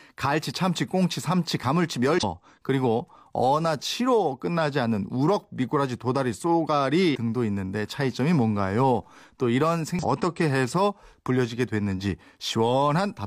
갈치, 참치, 꽁치, 삼치, 가물치, 멸치 있죠. 그리고 어나 치로 끝나지 않는 우럭, 미꾸라지, 도다리, 쏘가리 등도 있는데 차이점이 뭔가요? 또 이런 생선 어떻게 해서 불려지게 됐는지 시원한